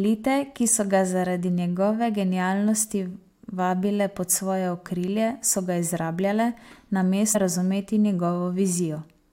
Elite, ki so ga zaradi njegove genialnosti vabile pod svoje okrilje, so ga izrabljale, namesto razumeti njegovo vizijo.